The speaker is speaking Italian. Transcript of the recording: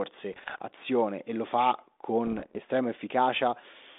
azione e lo fa con estrema efficacia,